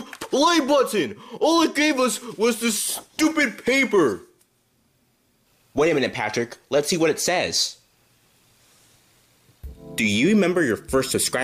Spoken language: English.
play button! All it gave us was this stupid paper! Wait a minute, Patrick. Let's see what it says. Do you remember your first subscriber,